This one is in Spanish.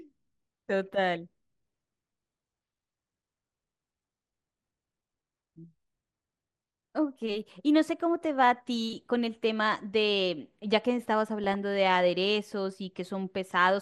Total. Ok, y no sé cómo te va a ti con el tema de, ya que estabas hablando de aderezos y que son pesados,